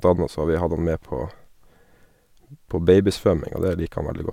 anna så har vi hatt han med på på babysvømming, og det liker han veldig